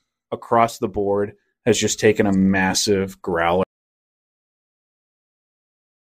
across the board has just taken a massive growler?